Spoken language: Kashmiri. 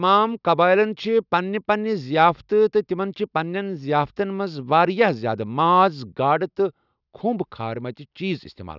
تمام قَبٲیِلن چھ پنٕنہِ پپننہِ ضیافتہٕ ، تہٕ تِمن چھِ پنٛنیٚن ظِیافتن منٛز واریاہ زیادٕ ماز، گاڈ، تہٕ كھٗمب كھٲرِمٕتہِ چیز اِستعمال